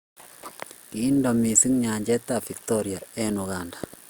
Kindo mising nyanjetab Victoria eng' Uganda.